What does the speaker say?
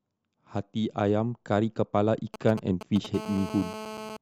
Hati Ayam Kari Kepala Ikan and fish head bee hoon